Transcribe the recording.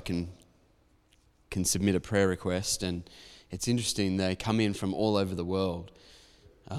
can, can submit a prayer request. And it's interesting, they come in from all over the world. Uh,